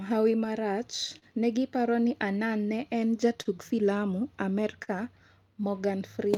hawi marach ,negiparoni Annan ne en jatug filamu Amerka Morgan